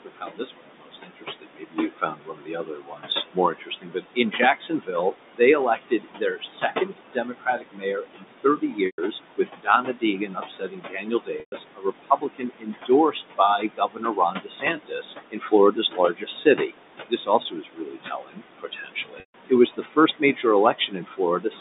found this one the most interesting. Maybe you found one of the other ones more interesting, but in Jacksonville, they elected their second Democratic mayor in 30 years with Donna Deegan upsetting Daniel Davis, a Republican endorsed by Governor Ron DeSantis in Florida's largest city. This also is really telling, potentially. It was the first major election in Florida